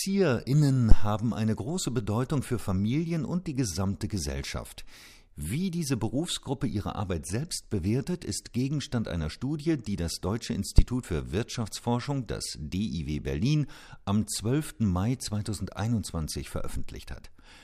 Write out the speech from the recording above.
ErzieherInnen haben eine große Bedeutung für Familien und die gesamte Gesellschaft. Wie diese Berufsgruppe ihre Arbeit selbst bewertet, ist Gegenstand einer Studie, die das Deutsche Institut für Wirtschaftsforschung, das DIW Berlin, am 12. Mai 2021 veröffentlicht hat.